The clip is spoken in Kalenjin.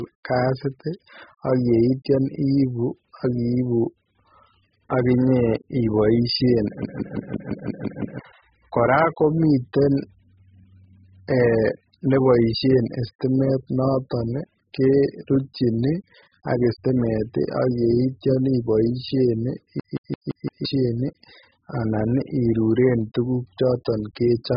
gasit ii ak yeityaan ii iibuuu ak inyei ii ibaisheen kora komiteen eeh nekibaisheen stimeet notoon ke rutyiin ak stimeet ak yeityaa ibaisheen ilalisheenb ii anan irureen tuguuk chotoon kechape.